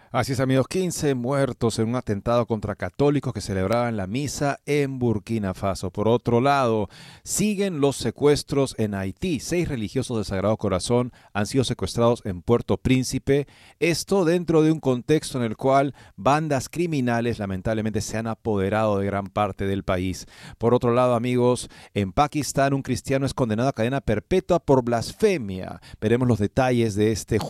Así es, amigos, 15 muertos en un atentado contra católicos que celebraban la misa en Burkina Faso. Por otro lado, siguen los secuestros en Haití. Seis religiosos del Sagrado Corazón han sido secuestrados en Puerto Príncipe. Esto dentro de un contexto en el cual bandas criminales lamentablemente se han apoderado de gran parte del país. Por otro lado, amigos, en Pakistán un cristiano es condenado a cadena perpetua por blasfemia. Veremos los detalles de este